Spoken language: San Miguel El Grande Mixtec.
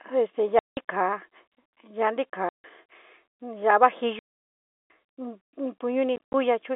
yaá ntika, yaá ntika, ya´a vajillu, in puñuni puya chu´uri